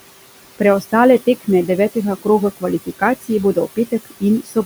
Preostale tekme devetega kroga kvalifikacij bodo v petek in